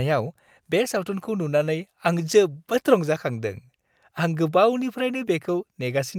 बे सावथुनखौ नुनानै आं जोबोद रंजाखांदों। आं गोबावनिफ्राय बेखौ नेगासिनो